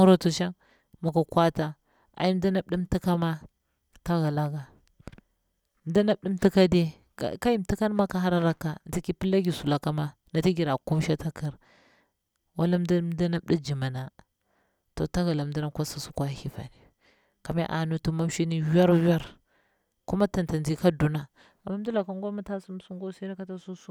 muriti nshang, migi kwata aim mdina mdi mtika ma ta hilaga mdinap ɗimtikade kai mtikan ma ki hara rakka, nzi ki pillagir sulakama nati gira kumshi takir wala mdi mdinap ɗi jimina ndi jimira to ta yila mdina kwassukwa thliva kamya anuti manshirni yar yar kuma tantanzi ka duna ama mdilakan ngwa mita sim sungwa sai de kata sim su